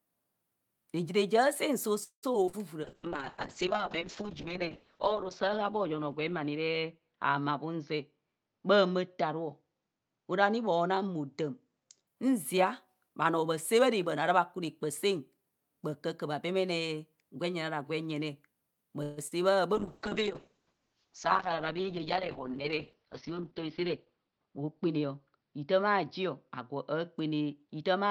neje re je asaan soo’soo vuvure maa saa bhoven foa ujumene oro saa haa bho yonoo gwem manire haa ma bhun zee, bha maa taa aru o. ora ni moona moo dam nizia lehanoo bha saa bharaabhan rabhaku rakpaasen bhakaabaa bha bemene gwen jene ara gwen jene, bha saa bha rukaabhe saa kharara bhayaa saa rehom ọ bha saa bha rukaabha saara bhokpana o itham ajio okpaana ithen